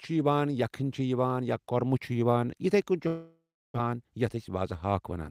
چھُ یِوان یَکھٕنۍ چھُ یِوان یا کوٚرمہٕ چھُ یِوان۔ یِتھَے کٔنَۍ چھُ یِوان یتھ أسۍ وازٕ ہاکھ وَنان